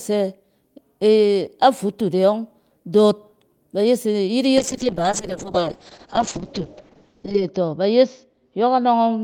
sɛ afutut e yↄng dot bayese lyit yes yit ni ibɛɛsit yɛ fok ɛ afutut, tↄ bs yes, yↄkↄnↄng